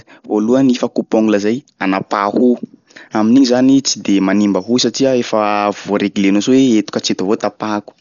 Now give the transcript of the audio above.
voalohany i fa coupe ongle zay anapaha hoho, amin'igny zany tsy de mamimba hoho satia efa voareglenao soa hoe eto ka hatreto avao tapahako,